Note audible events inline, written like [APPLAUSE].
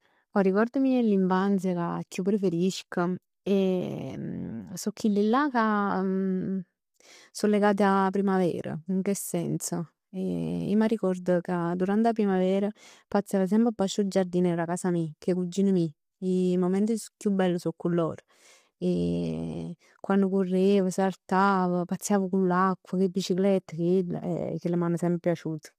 'O ricord mij 'e l'infanzia ca chiù preferisc [HESITATION] so chillillà ca so legati 'a primavera, in che senso? [HESITATION] Ij m'arricord ca durante 'a primavera pazziav semp abbasc 'o giardin d' 'a casa mij, cu 'e cugin mij. I momenti chiù bell so cu lor. [HESITATION] E quann currev, saltav, pazziav cu l'acqua, cu 'e biciclette, chell, chell m'hann semp piaciuto. [HESITATION]